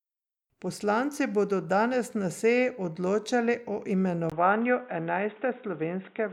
Poslanci bodo danes na seji odločali o imenovanju enajste slovenske